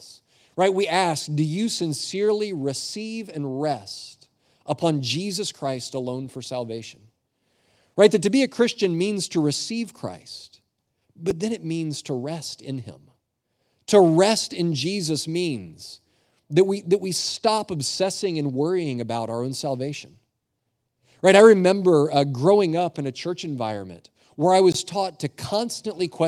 this, right? We ask, do you sincerely receive and rest upon Jesus Christ alone for salvation? Right? That to be a Christian means to receive Christ, but then it means to rest in him. To rest in Jesus means that we, that we stop obsessing and worrying about our own salvation. Right? I remember uh, growing up in a church environment where I was taught to constantly